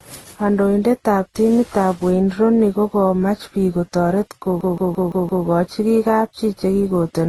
Kandoindetab timit ab Wayne Rooney kokamach biik kotoret kokochi kii kabchi chekigotenak